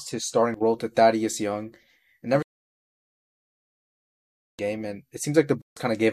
his starting role to Thaddeus Young. And ever game, and it seems like the Bulls kind of gave